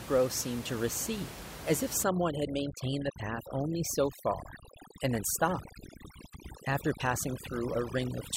overgrowth seemed to recede, as if someone had maintained the path only so far and then stopped. After passing through a ring of